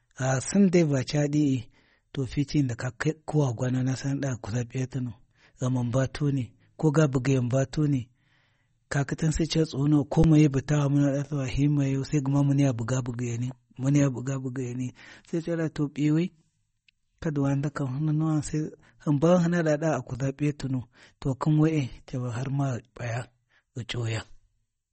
gha sin da va ca di’i to fici ghi ndaka kuwa gwanana, sai mun ɗa ghi kuʒa P’iyatunu, ghaman ba tuni ko ga bugyiyan ba tuni, kakhitan sai cu tsughuni, ko mayi butawa muno ɗalthi va hi mayayuu, sai gma muniya buga bugyiyani, muniya buga bugyiyani. Sai ca ɗa to P’iwi kadu wa ndakau nunuwani sai hin bahin hyina ɗa a kuʒa P’iatinu, to khin we’e caba ma har ghi P’aya ghi C’uwuya.